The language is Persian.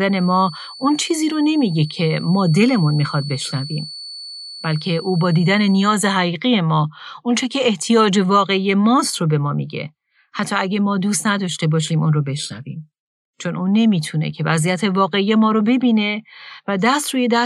ما اون چیزی رو نمیگه که ما دلمون میخواد بشنویم. بلکه او با دیدن نیاز حقیقی ما اونچه که احتیاج واقعی ماست رو به ما میگه حتی اگه ما دوست نداشته باشیم اون رو بشنویم چون اون نمیتونه که وضعیت واقعی ما رو ببینه و دست روی دست